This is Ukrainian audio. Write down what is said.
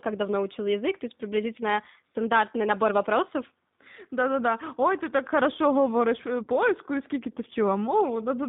как давно учил язык, то тобто есть приблизительно стандартный набор вопросов, Да-да-да. Ой, ты так хорошо говориш э, польскую, сколько ты вчила мову, да-да-да.